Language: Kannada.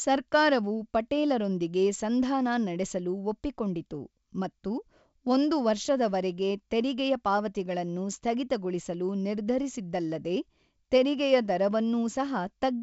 ಸರ್ಕಾರವು ಪಟೇಲರೊಂದಿಗೆ ಸಂಧಾನ ನಡೆಸಲು ಒಪ್ಪಿಕೊಂಡಿತು ಮತ್ತು ಒಂದು ವರ್ಷದವರೆಗೆ ತೆರಿಗೆಯ ಪಾವತಿಗಳನ್ನು ಸ್ಥಗಿತಗೊಳಿಸಲು ನಿರ್ಧರಿಸಿದ್ದಲ್ಲದೇ, ತೆರಿಗೆಯ ದರವನ್ನೂ ಸಹ